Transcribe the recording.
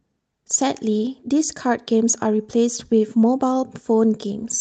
sadly these card games are replaced with mobile phone games